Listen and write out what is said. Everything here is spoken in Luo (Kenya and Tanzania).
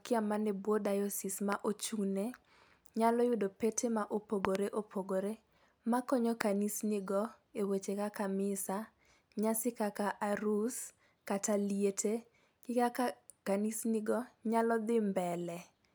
man e bwo diocese ma ochung'ne nyalo yudo pete ma opogoreopogore ma konyo kanisnigo e weche kaka misa , nyasi kaka arus, kata liete, gi kaka kanisnigo nyalo dhi mbele